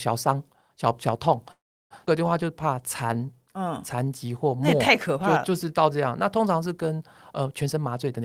小伤、小小痛，个的话就怕残。嗯，残疾或那太可怕了，就是到这样。那通常是跟呃全身麻醉等等